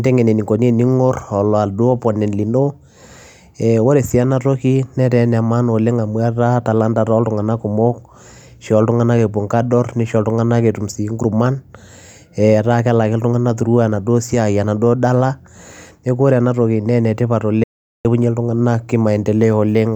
enikoni teningorr oladuo opponent lino oree ena toki netaa ene maana oleng amuu etaa talanta tooltunganak kumok ishoo ilntunganak epuo enkadorr nitum ngurrman neekuu ene tipat oleng ilepunyie ilntunganak